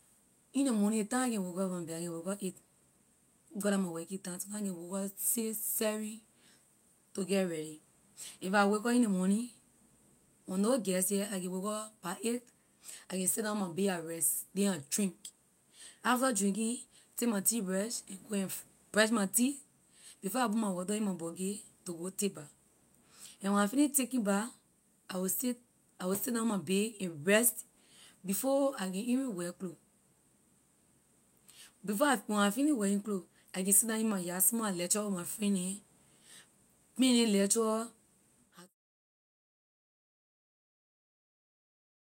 In ley morning ley time where I can wake up from bed I can wake up eight because la my working time sometime I can wake up six seven to get ready if I wake up in ley morning when no guest here I can wake up by eight I can sit down on my bay I rest then I drink after drinking take my teeth brush and go and brush my teeth before I put my water in my bucky to go take bath and when I finish taking bath I will sit I will sit down on my bay and rest before I can even wear clothes before I when I finish wearing clothes I can sit down in my yard small I lecture with my friend neh me and neh lecture I say but then since a like that I going to work I can lee neh I come to